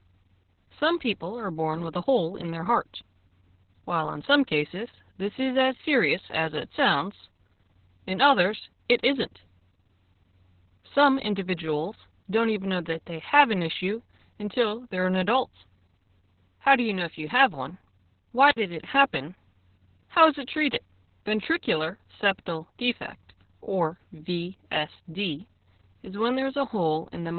Some people are born with a hole in their heart. While in some cases this is as serious as it sounds, in others it isn't. Some individuals don't even know that they have an issue until they're an adult. How do you know if you have one? Why did it happen? How is it treated? Ventricular septal defect, or VSD, is when there is a hole in the